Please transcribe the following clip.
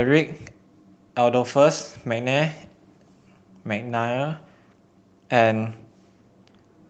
Frederick Adolphus McNair and